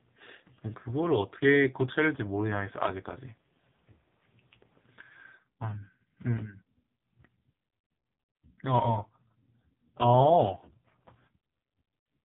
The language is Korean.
그거를 어떻게 고쳐야 할지 모르겠어 아직까지. 아, 음. 어, 어. 어.